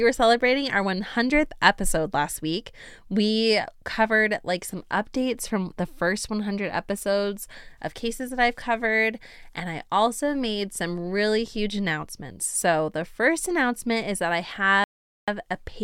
were celebrating our 100th episode last week. We covered like some updates from the first 100 episodes of cases that I've covered, and I also made some really huge announcements. So, the first announcement is that I have a